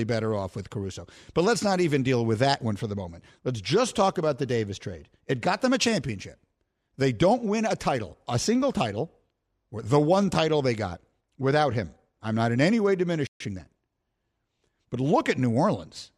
better off with Caruso. But let's not even deal with that one for the moment. Let's just talk about the Davis trade. It got them a championship. They don't win a title, a single title, the one title they got without him. I'm not in any way diminishing that. But look at New Orleans.